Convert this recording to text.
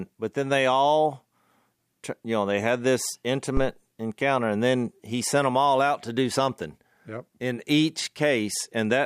and but then they all, you know, they had this intimate encounter, and then he sent them all out to do something. Yep. In each case, and that